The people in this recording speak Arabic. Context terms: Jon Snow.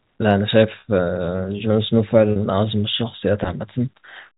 لا انا شايف آه جون سنو فعلا من اعظم الشخصيات عامة